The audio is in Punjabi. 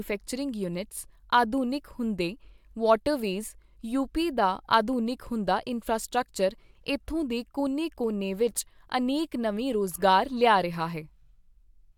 ਮੈਨੂਫੈਕਚਰਿੰਗ ਯੂਨਿਟਸ, ਆਧੁਨਿਕ ਹੁੰਦੇ ਵਾਟਰਵੇਜ, ਯੂ ਪੀ ਦਾ ਆਧੁਨਿਕ ਹੁੰਦਾ ਇੰਫ੍ਰਾਸਟ੍ਰਕਚਰ ਇੱਥੋਂ ਦੇ ਕੋਨੇ ਕੋਨੇ ਵਿੱਚ ਅਨੇਕ ਨਵੇਂ ਰੋਜ਼ਗਾਰ ਲਿਆ ਰਿਹਾ ਹੈ।